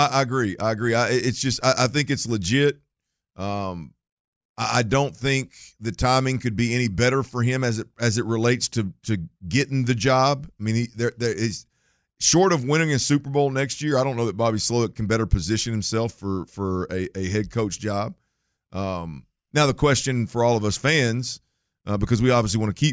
I agree. I agree. I, it's just, I, I, think it's legit. Um, I, don't think the timing could be any better for him as it as it relates to to getting the job. I mean, he, there there is short of winning a Super Bowl next year. I don't know that Bobby Slowik can better position himself for for a, a head coach job. Um, now the question for all of us fans, uh, because we obviously want to keep